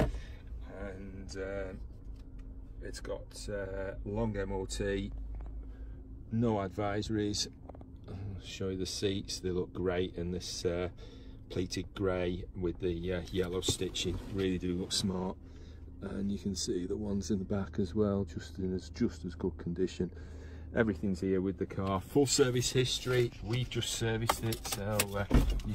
and. Uh, it's got uh, long MOT, no advisories. I'll show you the seats, they look great in this uh, pleated grey with the uh, yellow stitching really do look smart. And you can see the ones in the back as well, just in as just as good condition. Everything's here with the car, full service history. We've just serviced it, so uh, you